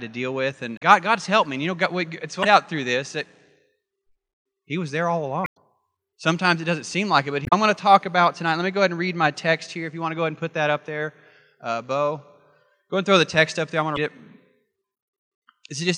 to deal with and, God, God's helped me. And you know, God, it's what out through this that He was there all along. Sometimes it doesn't seem like it, but I'm going to talk about tonight. Let me go ahead and read my text here. If you want to go ahead and put that up there, uh, Bo, go and throw the text up there. I want it. It's just